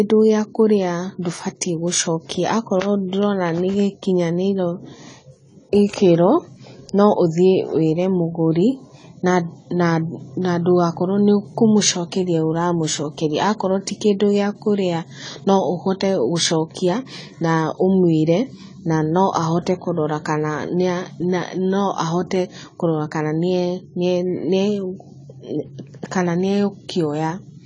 kĩndũ gĩa kũrĩa ndũbatiĩ gũcokia, akorwo ndũrona nĩ gĩkinyanĩro gĩkĩro, no ũthiĩ wĩre mũgũri na na ndũgakorwo nĩ kũmũcokeria ũramũcokeria, akorwo ti kĩndũ gĩa kũrĩa no ũhote gũcokia na ũmwĩre na no ũhote kũrora kana nĩ no ahote kũrora kana nĩe kana nĩegũkĩoya.